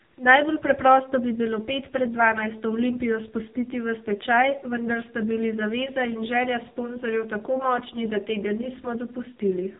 Najbolj preprosto bi bilo pet pred dvanajsto Olimpijo spustiti v stečaj, vendar sta bili zaveza in želja sponzorjev tako močni, da tega nismo dopustili.